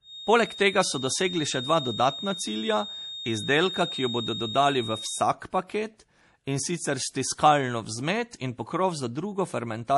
Poleg tega so dosegli še dva dodatna cilja, izdelka, ki ju bodo dodali v vsak paket, in sicer stiskalno vzmet in pokrov za drugo fermentacijo